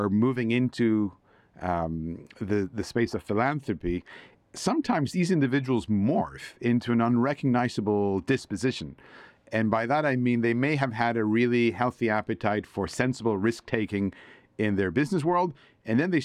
or moving into um, the, the space of philanthropy, sometimes these individuals morph into an unrecognizable disposition. And by that I mean they may have had a really healthy appetite for sensible risk taking in their business world, and then they